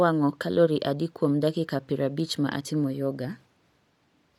wang�o kalori adi kuom dakika piero abich ma atimo yoga?